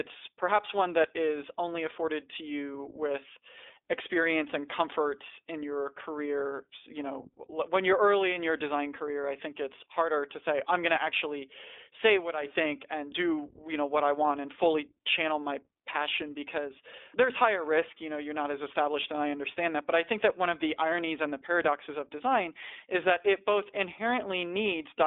It's perhaps one that is only afforded to you with experience and comfort in your career. You know, when you're early in your design career, I think it's harder to say, I'm going to actually say what I think and do, you know, what I want and fully channel my passion because there's higher risk, you know, you're not as established and I understand that, but I think that one of the ironies and the paradoxes of design is that it both inherently needs